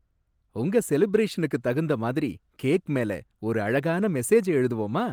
உங்க செலிபரேஷனுக்குத் தகுந்த மாதிரி கேக் மேல ஒரு அழகான மெசேஜை எழுதுவோமா?